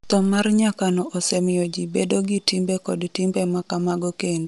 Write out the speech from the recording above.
Tho mar nyakono osemiyo ji bedo gi timbe kod timbe ma kamago kendo.